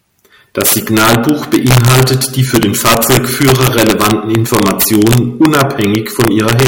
Das Signalbuch beinhaltet die für den Fahrzeugführer relevanten Informationen unabhängig von ihrer